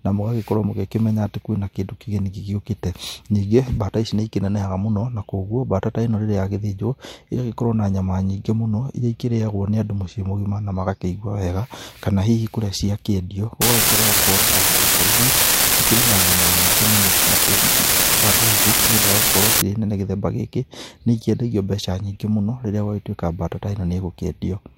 na mũgagĩkorwo mũgĩkĩmenya atĩ kwĩna kĩndũ kĩgeni gĩgĩũkĩte. Ningĩ mbata ici nĩĩkĩnenehaga mũno na koguo mbata ta ĩno rĩrĩa yagĩthĩnjwo ĩgagĩkorwo na nyama nyingĩ mũno ĩria ĩkĩrĩyagwo nĩ andũ mũciĩ mũgĩma na magakĩigua wega kana hihi kũrĩa cĩakĩendio gũgagĩkorwo akorwo nĩ ta bucĩrĩ-inĩ cikĩrĩ na nyama nyingĩ mũno. Nacio mbata ici nĩ ũndũ wa gũkorwo cirĩ nene gĩthemba gĩkĩ nĩikĩendagio mbeca nyingĩ mũno rĩrĩa gwagĩtuĩka mbata ta ĩno nĩgũkĩendio.